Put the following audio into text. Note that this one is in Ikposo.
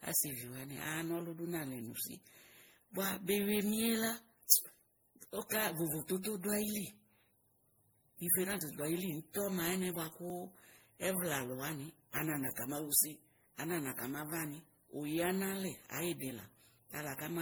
asiviwanu analʋ dʋna lɛ nʋsi bʋabewi emiela ɔka vovo toto dʋ ayili diferat dʋ ayinʋtɔ nʋ ayɛnɛ bʋakʋ ɛvka alʋ wani anana kamaxʋsi anana kamarani oyanalɛ ayidi La talakamʋ